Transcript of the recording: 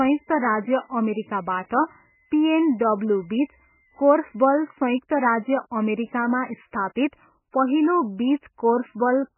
संयुक्त राज्य अमेरिकाबाट पिएनडब्ल्यू बिच कोर्फबल संयुक्त राज्य अमेरिकामा स्थापित पहिलो बिच कोर्फबल